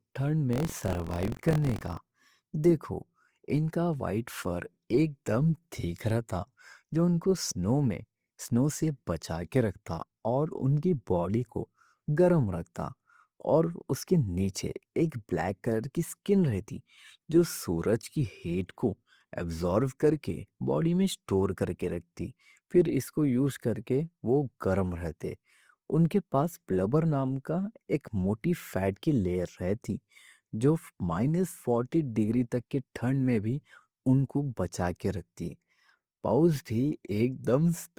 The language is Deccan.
تھنڈ میں سروائیو کرنے کا۔ دیکھو ان کا وائٹ فر ایک دم تھِک رہتا جو ان کوں سنو میں سنو سے بچا کے رکھتا اور ان کی باڈی کو گرم رکھتا۔ اور اس کے نیچے ایک بلیک کلر کی سکن رہتی جو سورج کی ہیٹ کو ایبزورب کر کے باڈی میں سٹور کر کے رکھتی، پھر اس کو یوز کر کے وہ گرم رہتے۔ ان کے پاس بلبر نام کا ایک موٹی فیٹ کی لیئر رہتی جو مائنس فورٹی ڈگری تک کے تھنڈ میں بھی ان کوں بچا کے رکھتی۔ پاؤز تھی ایک دم